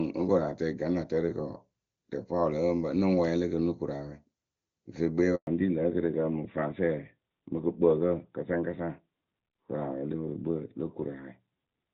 nóo koru atɛŋ ganatǝrɨkǝ wǝǝ dɛ fwa wɨ lǝ́ǝ pǝ wɨŋ pǝ nɨŋ wɛɛlɩ kɨ nɨ ku rɨ awɛɛ. Vegbee ŋ ri lǝh kɨrɨkǝ mɨ fɨraŋsɛ mɨ kɨkpǝǝkǝ kasaŋkasaŋ nɨŋ wɛɛlɩ kɨ nɨ ku rǝ awɛ.